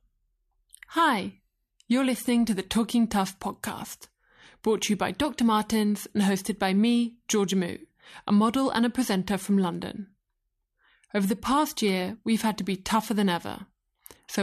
Hi, you're listening to the Talking Tough podcast, brought to you by Dr. Martens and hosted by me, Georgia Moo, a model and a presenter from London. Over the past year, we've had to be tougher than ever, so